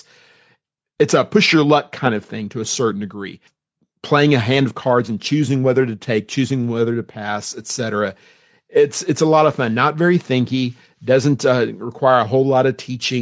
It's a push your luck kind of thing to a certain degree. Playing a hand of cards and choosing whether to take, choosing whether to pass, etc. It's it's a lot of fun. Not very thinky. Doesn't uh, require a whole lot of teaching.